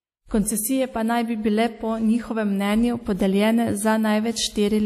Koncesije pa naj bi bile po njihovem mnenju podeljene za največ štiri